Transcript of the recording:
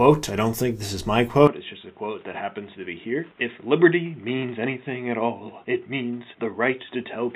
quote. I don't think this is my quote, it's just a quote that happens to be here. If liberty means anything at all, it means the right to tell